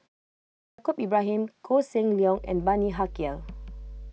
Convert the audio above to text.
Yaacob Ibrahim Koh Seng Leong and Bani Haykal